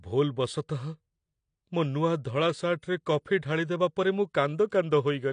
ଭୁଲ୍‌ବଶତଃ ମୋ ନୂଆ ଧଳା ସାର୍ଟରେ କଫି ଢାଳିଦେବା ପରେ ମୁଁ କାନ୍ଦ କାନ୍ଦ ହୋଇଗଲି।